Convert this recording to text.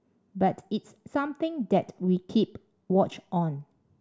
but it's something that we keep watch on